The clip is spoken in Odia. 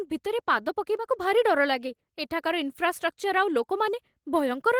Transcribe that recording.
ଭିତରେ ପାଦ ପକେଇବାକୁ ଭାରି ଡର ଲାଗେ । ଏଠାକାର ଇନଫ୍ରାଷ୍ଟ୍ରକ୍ଚର ଆଉ ଲୋକମାନେ ଭୟଙ୍କର